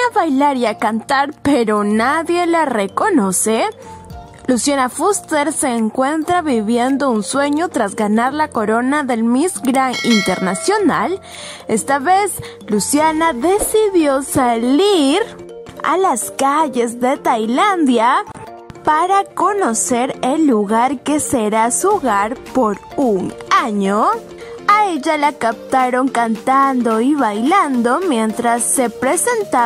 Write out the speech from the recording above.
a bailar y a cantar, pero nadie la reconoce. Luciana Fuster se encuentra viviendo un sueño tras ganar la corona del Miss Grand Internacional. Esta vez, Luciana decidió salir a las calles de Tailandia para conocer el lugar que será su hogar por un año ella la captaron cantando y bailando mientras se presentaba